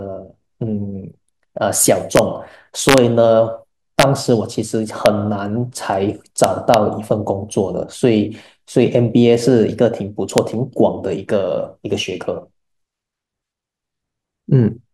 的嗯呃小众。所以呢，当时我其实很难才找到一份工作的，所以所以 MBA 是一个挺不错、挺广的一个一个学科。嗯，